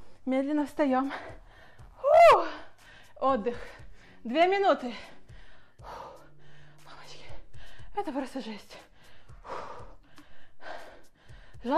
Медленно встаем. Фу! Отдых. Две минуты. Мамочки, это просто жесть.